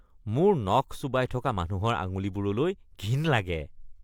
মোৰ নখ চোবাই থকা মানুহৰ আঙুলিবোৰলৈ ঘিণ লাগে।